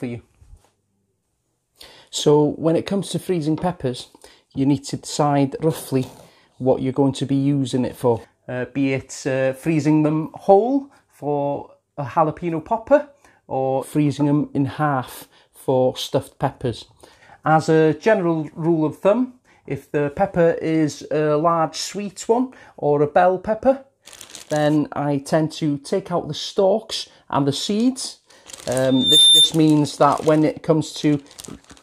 you. So when it comes to freezing peppers, you need to decide roughly what you're going to be using it for. Uh, be it uh, freezing them whole for a jalapeno popper or freezing them in half for stuffed peppers. As a general rule of thumb, if the pepper is a large sweet one or a bell pepper, then I tend to take out the stalks and the seeds. Um, this just means that when it comes to